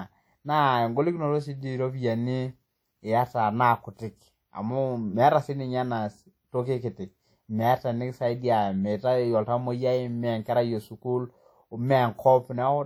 naa engolikinoto sii ninye iropiyiani iyeta naa kutiik amu meata sii ninye neas ntoki kiti, meata nikisaidia, meitai oltamoiyai, neya enkerai esukuul, neya enkop naaku